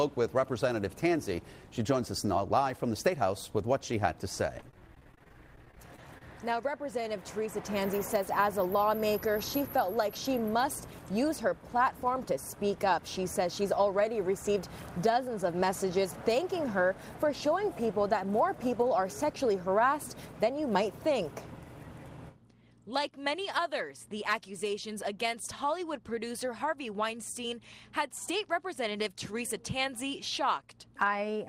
with Representative Tanzi. She joins us now live from the State House with what she had to say. Now, Representative Teresa Tanzi says as a lawmaker, she felt like she must use her platform to speak up. She says she's already received dozens of messages thanking her for showing people that more people are sexually harassed than you might think. Like many others, the accusations against Hollywood producer Harvey Weinstein had State Representative Teresa Tanzi shocked. I